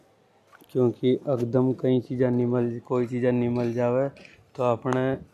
जागी तो आपने